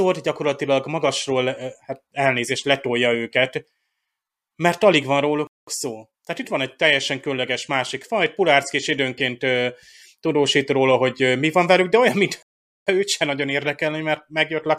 gyakorlatilag magasról hát elnézést letolja őket, mert alig van róluk szó. Tehát itt van egy teljesen különleges másik fajt, Pulárszki is időnként ö, tudósít róla, hogy ö, mi van velük, de olyan, mintha őt sem nagyon érdekelni, mert megjött